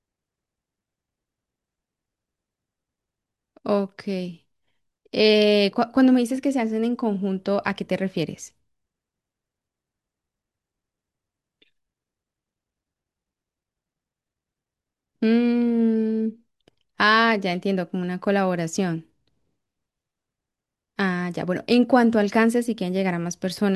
Ok. Eh, cu- cuando me dices que se hacen en conjunto, ¿a qué te refieres? Mm, ah, ya entiendo, como una colaboración. Ah, ya, bueno, en cuanto alcance, si quieren llegar a más personas,